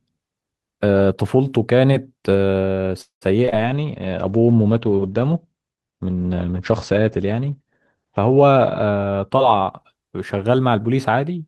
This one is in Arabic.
آه، طفولته كانت آه، سيئة يعني آه، أبوه وأمه ماتوا قدامه من آه، من شخص قاتل يعني فهو آه، طلع شغال مع البوليس عادي